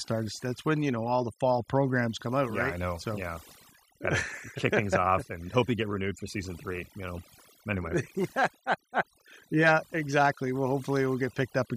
start is that's when you know all the fall programs come out yeah, right i know so yeah gotta kick things off and hope you get renewed for season three you know anyway yeah yeah exactly well hopefully we'll get picked up